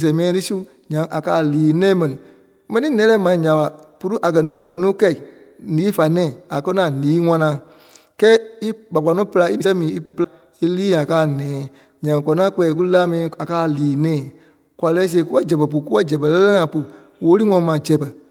sɛŋ tí su, nyaŋ a kɛ a lii-nɛ̃ɛ mɛni. M̀ɛnii nɛ̀lɛɛ ma nya ɓa púlu a kɛ́ nuu kɛi, lii fa nɛ̃ɛ a kɛ́ nɔ́ a lii-ŋwana. Kɛ́ɛ í- ɓa pa nɔ́ í mii sɛŋ mii ípela ílii a kɛ́ a nɛ̃ɛ. Nyaŋ kwa naa kpɛ́ɛ kù laa mii a kɛ́ a lii-nɛ̃ɛ. Kwa lɛɛ sɛɣɛ kùkɛ zɛpɛ pu, kukɛ zɛpɛ lɛ̂lɛ-lɛlɛɛ ŋai pu. Ɣele-wulii ŋɔŋ ma zɛpɛ.